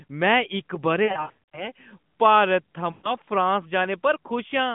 में इक बʼरे आस्तै भारत थमां फ्रांस जाने पर खुश आं।